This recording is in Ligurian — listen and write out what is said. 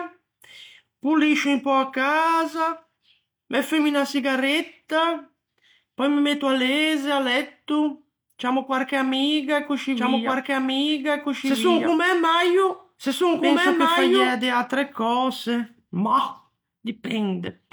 poliscio un pö a casa, me fummo unna çigaretta, pöi me metto à leze à letto, ciammo quarche amiga, e coscì via. Se son con mæ maio penso che faiæ de atre cöse. Mah, dipende.